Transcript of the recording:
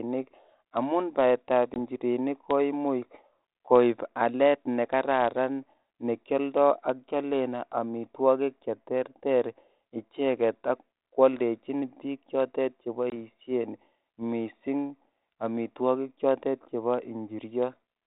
ial amitwagik cheterter